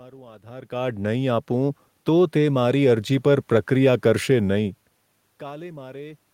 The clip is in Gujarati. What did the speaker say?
મારું આધાર કાર્ડ નહીં આપું, તો તે મારી અરજી પર પ્રક્રિયા કરશે નહીં. કાલે મારે